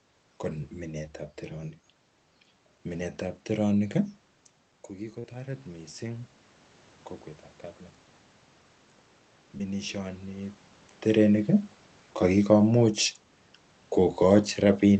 ko minetab teronik, minetab teronik kokikotoret missing kokwetab kaplem minishonieb teronik kokikomuch kokochi rapinik